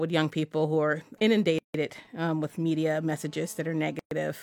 with young people who are inundated um, with media messages that are negative.